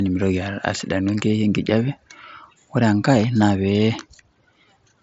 nimitoki asidanu enkijape. Wore enkae naa pee